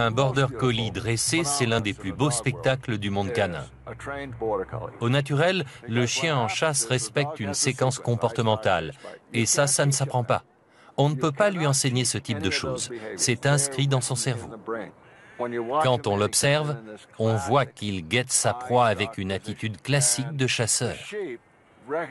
Un border collie dressé, c'est l'un des plus beaux spectacles du monde canin. Au naturel, le chien en chasse respecte une séquence comportementale, et ça, ça ne s'apprend pas. On ne peut pas lui enseigner ce type de choses, c'est inscrit dans son cerveau. Quand on l'observe, on voit qu'il guette sa proie avec une attitude classique de chasseur.